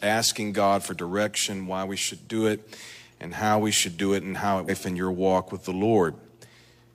asking God for direction, why we should do it, and how we should do it, and how it life and your walk with the Lord